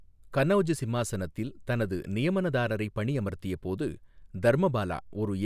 கநௌஜ் சிம்மாசனத்தில் தனது நியமனதாரரை பணி அமர்த்திய போது, தர்மபாலா ஒரு